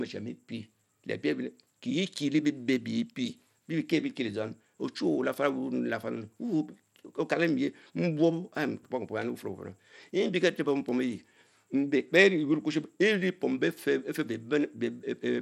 chic amie pich kikie lebeble abie pic bee epien, ochu we woe kalemi mbuobo ah pomki pomys lelouffum llou fina mbieki eve kie pom pom mbe, erie Pom mbe eefen,